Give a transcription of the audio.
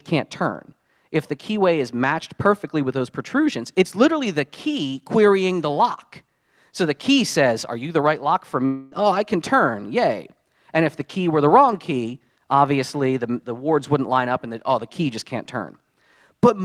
can't turn. If the keyway is matched perfectly with those protrusions, it's literally the key querying the lock. So the key says, Are you the right lock for Oh, I can turn, yay. And if the key were the wrong key, obviously the, the wards wouldn't line up and the, oh, the key just can't turn. But